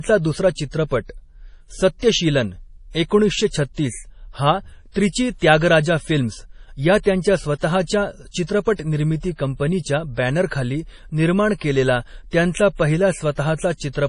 दुसरा चित्रपट, 'सत्यशीलन' एकोणीसशे छत्तीस हा 'त्रिची त्यागराजा फिल्म्स' या त्यांच्या स्वतहाच्या चित्रपट निर्मिती कंपनीच्या बॅनर खाली निर्माण केलेला त्यांचा पहिला स्वतहाचा चित्रपट